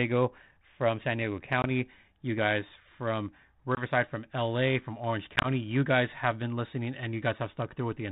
Diego, from San Diego County, you guys from Riverside from LA, from Orange County. You guys have been listening and you guys have stuck through with the